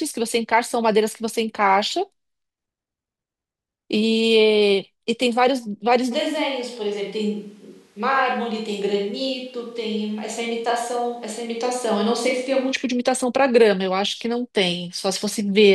que você encaixa, são madeiras que você encaixa, e, e tem vários, vários desenhos, por exemplo, tem mármore, tem granito, tem essa imitação, essa imitação. Eu não sei se tem algum tipo de imitação para grama, eu acho que não tem, só se fosse